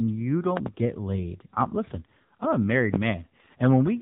you don't get laid, um, listen, I'm a married man, and when we